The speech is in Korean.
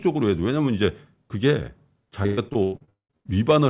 소극적으로 해도 왜냐면 이제 그게 자기가 또 위반을